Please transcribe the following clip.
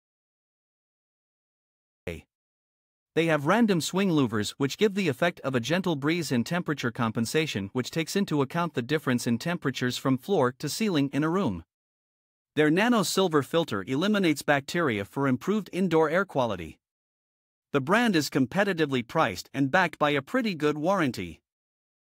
sold USA. They have random swing louvers which give the effect of a gentle breeze and temperature compensation, which takes into account the difference in temperatures from floor to ceiling in a room. Their nano silver filter eliminates bacteria for improved indoor air quality. The brand is competitively priced and backed by a pretty good warranty.